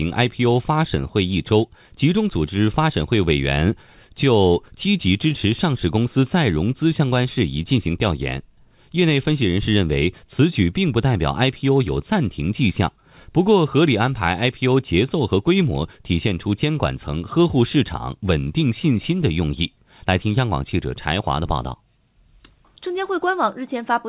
IPO 发审会一周，集中组织发审会委员就积极支持上市公司再融资相关事宜进行调研。业内分析人士认为，此举并不代表 IPO 有暂停迹象，不过合理安排 IPO 节奏和规模，体现出监管层呵护市场、稳定信心的用意。来听央广记者柴华的报道。证监会官网日前发布